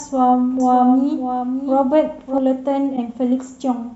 Coomaraswamy Robert Fullerton and Felix Cheong